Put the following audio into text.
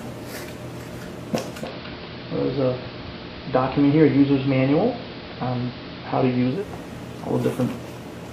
Well, there's a document here, a user's manual on how to use it, all the different,